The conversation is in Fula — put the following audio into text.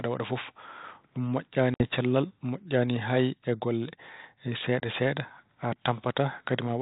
aɗa waɗa fof. Ɗum moƴƴaani cellal. Moƴƴaani hayi e golle. Seeɗa seeɗa, a tampataa kadi ma